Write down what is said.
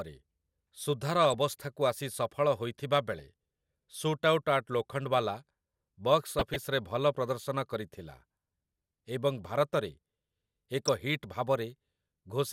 ପରେ ସୁଧାର ଅବସ୍ଥାକୁ ଆସି ସଫଳ ହୋଇଥିବା ବେଳେ 'ଶୁଟ୍ଆଉଟ୍ ଆଟ୍ ଲୋଖଣ୍ଡ୍‌ଓ୍ୱାଲା' ବକ୍ସ୍ ଅଫିସ୍‌ରେ ଭଲ ପ୍ରଦର୍ଶନ କରିଥିଲା ଏବଂ ଭାରତରେ ଏକ ହିଟ୍ ଭାବରେ ଘୋଷିତ